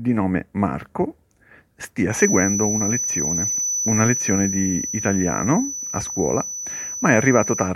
di nome Marco stia seguendo una lezione, una lezione di italiano a scuola, ma è arrivato